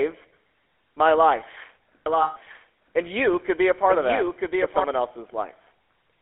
my life. And you could be a part of that to someone else's life